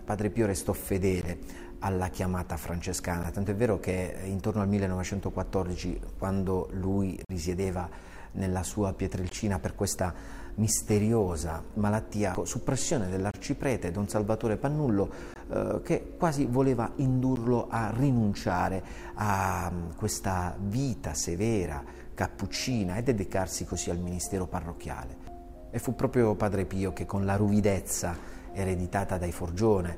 Padre Pio restò fedele alla chiamata francescana, tanto è vero che eh, intorno al 1914, quando lui risiedeva nella sua pietrelcina per questa misteriosa malattia, su pressione dell'arciprete Don Salvatore Pannullo, eh, che quasi voleva indurlo a rinunciare a mm, questa vita severa, cappuccina, e dedicarsi così al ministero parrocchiale. E fu proprio Padre Pio che con la ruvidezza ereditata dai Forgione